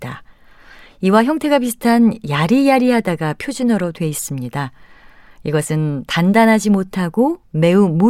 이와 형태가 비슷한 야리야리하다가 표준어로 돼 있습니다. 이것은 단단하지 못하고 매우